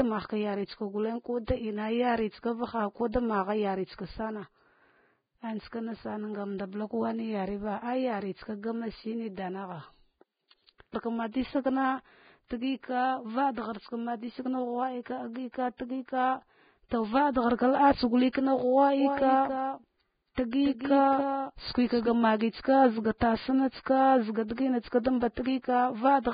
meka yare tsaka gute, kuta ina yantsavavaha yaritsava sama ah savena, ngan balgea wam yarva aja yartisaka gane, shine da nagha dagmadishika natagiva vadaragh tsaka madishe ghudeka dagika vadagharva laatsa ka ghudika tagika su keke ga magitsaka zaga tasantsaka ga digina tsa ka tagika vada